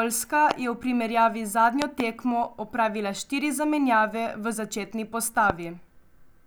Poljska je v primerjavi z zadnjo tekmo opravila štiri zamenjave v začetni postavi.